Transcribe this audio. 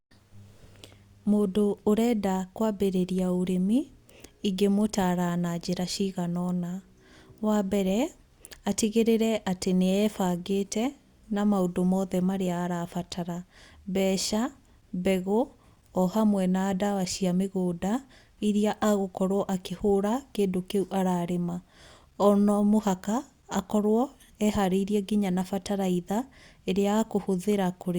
Mũndũ ũrenda kwambĩrĩria ũrĩmi, ingĩmũtaara na njĩra cigana ũna, Wa mbere atigĩrĩre atĩ nĩ ebangĩte na maũndũ mothe marĩa arabatara, mbeca mbegũ o hamwe na ndawa cia mũgũnda, iria agũkorwo akĩhũra kĩndũ kĩu ararĩma. O no mũhaka akorwo eharĩirie nginya na bataraitha, ĩrĩa akũhũthĩra